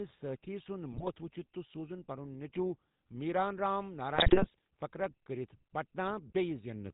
سٲتھی سُند موتھ وُچھِتھ تہٕ سوُزُن پنُن نیچۄُو میران رام ناراینس فقرغ كرِتھ پٹنا بییہ زیننہٕ